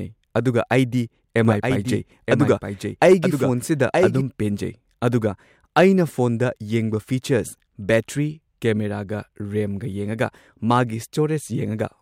ꯑꯗꯨꯒ ꯑꯩꯗꯤ M I ꯄꯥꯏꯖꯩ ꯑꯗꯨꯒ ꯑꯩꯒꯤ ꯐꯣꯟꯁꯤꯗ ꯑꯗꯨꯝ ꯄꯦꯟꯖꯩ ꯑꯗꯨꯒ ꯑꯩꯅ ꯐꯣꯟꯗ ꯌꯦꯡꯕ ꯐꯤꯆꯔꯁ ꯕꯦꯇ꯭ꯔꯤ ꯀꯦꯃꯦꯔꯥꯒ ꯔꯦꯝꯒ ꯌꯦꯡꯉꯒ ꯃꯥꯒꯤ ꯁ꯭ꯇꯣꯔꯦꯖ ꯌꯦꯡꯉꯒ